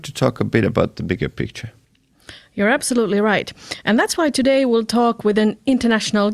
to talk a bit about the bigger picture. You're absolutely right. And that's why today we'll talk with an international